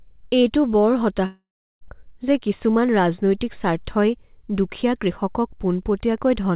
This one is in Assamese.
এইটো বৰ হতাশাজনক যে কিছুমান ৰাজনৈতিক স্বাৰ্থই দুখীয়া কৃষকক পোনপটীয়াকৈ ধন